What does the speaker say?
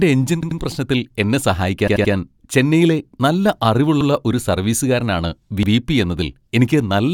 Engine പ്രശ്നത്തിൽ എന്നെ സഹായിക്കാൻ ചെന്നൈയിലെ നല്ല അറിവുള്ള ഒരു സർവീസുകാരൻ ആണ് വി.പി. എന്നതിൽ എനിക്ക് നല്ല